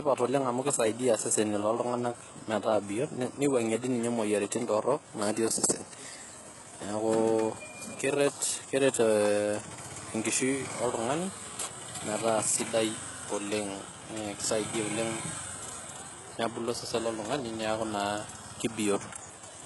tipat oleng amu kisaidia isesen loo ntunganak metaa biot ,niwuangie dii ninye moyiaritin torok natii osesen. niaku ee kere keret enkishui oltungani metaa sidai oleng .kisaidia oleng nebulu osesen loltungani niaku naa kibioto .